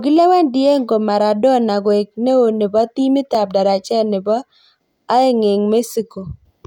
Kogilewen Diego Maradona koek neoo nebo timit ab darajet nebo aeng'eng' Mexico